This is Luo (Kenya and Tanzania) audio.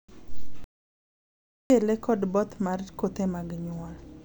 ikele kod both mar kothe mag nyuol